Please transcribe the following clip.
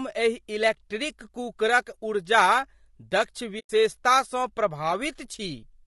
एहि इलेक्ट्रिक कुकरक ऊर्जा दक्ष विशेषतासँ प्रभावित छी!